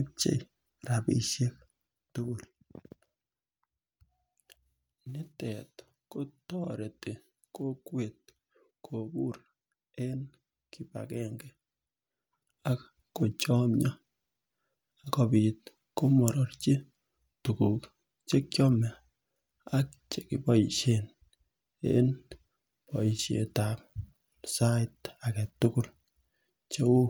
kepchei rapishek tugul nitet kotsreti kokwet kopur eng' kip agenge ak kochamia komarerchi tuguuk che kiame ak che paishen en paetap sait age tugul cheu